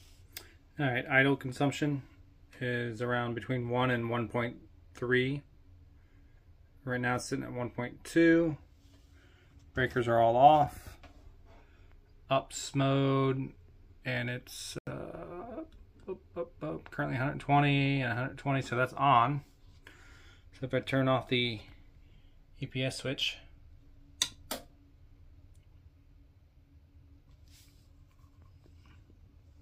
All right, idle consumption is around between 1 and 1.3. Right now it's sitting at 1.2. Breakers are all off. Ups mode, and it's uh, up, up, up, currently 120 and 120, so that's on. So if I turn off the EPS switch,